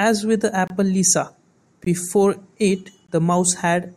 As with the Apple Lisa before it, the mouse had